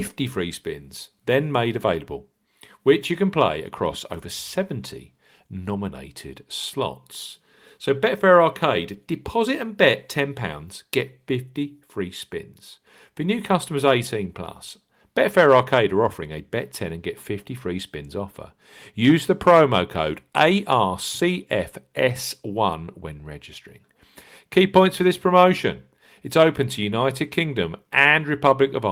free spins then made available, which you can play across over 70 nominated slots. So Betfair Arcade, deposit and bet £10, get 50 free spins. For new customers 18 plus, Betfair Arcade are offering a bet 10 and get 50 free spins offer. Use the promo code ARCFS1 when registering. Key points for this promotion. It's open to United Kingdom and Republic of